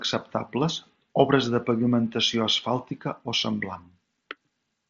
acceptables obres de pavimentació asfàltica o semblant.